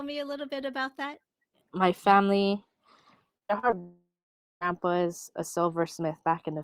me a little bit about that? my family, they're hardworking. grandpa's a silversmith back in the